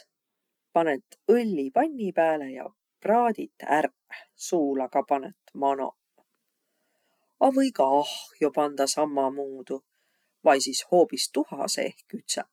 panõt õlli panni pääle ja praadit ärq, suula ka panõt manoq. A või ka ahjo pandaq sammamuudu. Vai sis hoobis tuha seeh kütsäq